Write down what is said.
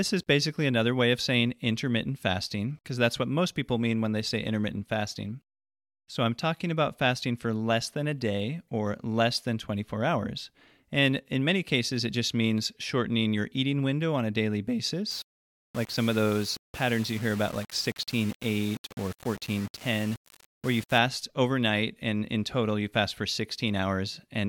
this is basically another way of saying intermittent fasting, because that's what most people mean when they say intermittent fasting. So I'm talking about fasting for less than a day or less than 24 hours. And in many cases, it just means shortening your eating window on a daily basis, like some of those patterns you hear about like 16 8 or 14 10 where you fast overnight and in total you fast for 16 hours and